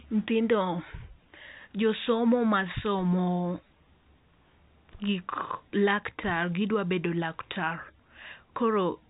nyithindo josomo masomo gik laktar gidwa bedo laktar koro